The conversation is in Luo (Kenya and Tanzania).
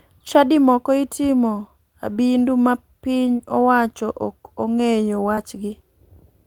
Chadi moko itimo abindu ma piny owacho ok ong'eyo wachgi.